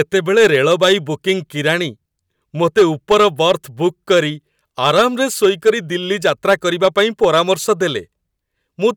ଯେତେବେଳେ railway booking କିରାଣୀ ମୋତେ ଉପର ବର୍ଥ ବୁକ୍ କରି ଆରାମରେ ଶୋଇକରି ଦିଲ୍ଲୀ ଯାତ୍ରା କରିବା ପାଇଁ ପରାମର୍ଶ ଦେଲେ, ମୁଁ